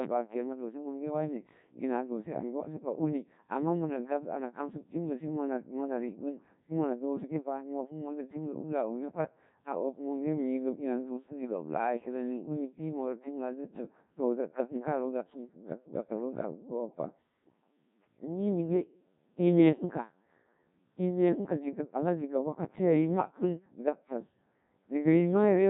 bar kem a doose monge wai ne ina a doose an go'sepa uni amma mona kamsək timlə sə moua ri'gu sə moua doosekepa ubla a ognek pata ok monge miigə ina n doosn ubla aa ekirən uni pi morə timlə naa zəktə gapta root go'okpa i ii minge i meekuka i meeku diga ɓala diga wakatiya i ma'kn gaptas diga ma iree